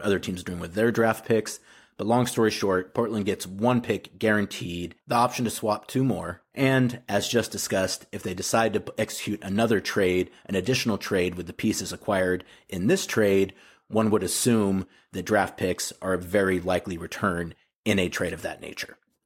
other teams are doing with their draft picks. But long story short, Portland gets one pick guaranteed, the option to swap two more. And as just discussed, if they decide to execute another trade, an additional trade with the pieces acquired in this trade, one would assume that draft picks are a very likely return in a trade of that nature.